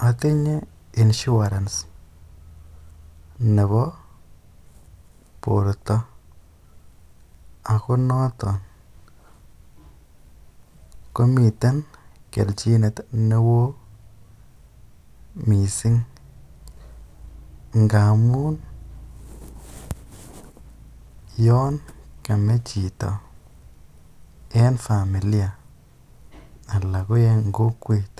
Otinye insuarence nebo borto ak ko noton komiten kelchinet newo mising ngamun yoon kamee chito en familia alaa ko en kokwet